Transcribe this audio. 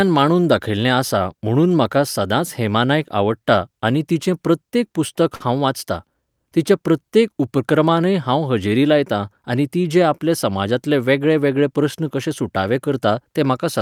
मांडून दाखयिल्लें आसा म्हणून म्हाका सदांच हेमा नायक आवडटा आनी तिचें प्रत्येक पुस्तक हांव वाचतां. तिच्या प्रत्येक उपक्रमांनय हांव हजेरी लायतां आनी ती जे आपले समाजांतले वेगळे वेगळे प्रस्न कशे सुटावे करता तें म्हाका